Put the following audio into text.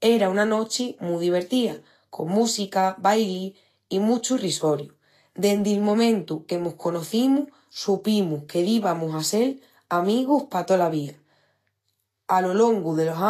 Era una nochi mu divertía, con música, baili i muchu risoriu. Dendi'l momentu que mos conocimus, supimus que divamus a sel amigus pa tola via. Alo longu delos